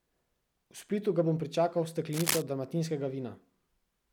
V Splitu ga bom pričakal s steklenico dalmatinskega vina.